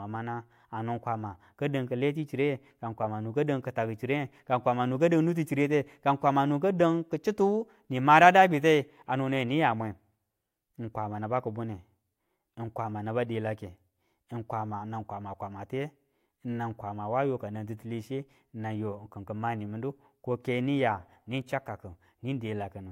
ma nangang kano kwama ka dang kileti chireye ka kwama no ka dang kitaki chirenge ka ng kwama noka dang nitu chirete ka kwama noka dang chitu ni mada dabite no neni ya me. Ng kwama naba kibune ng kwama naba delake ng kwama nang kwama kwama tiye, nang kwama wa yo kanantile chiye, nan yo kima nimin u ko ke niya ni cha kaku ni milakinu